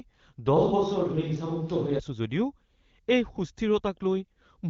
১০ বছৰ ধৰি নিচামুক্ত হৈ আছো যদিও এই সুস্থিৰতাকলৈ